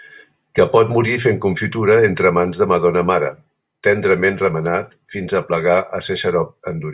Que pot morir fent confitura entre mans de madona mare, tendrament remenat fins a aplegar a ser xarop